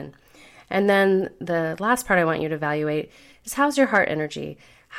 in. And then the last part I want you to evaluate is how's your heart energy?